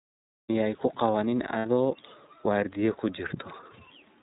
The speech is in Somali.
Hurdo miyaa kuqawanin adho wardiya kujirto.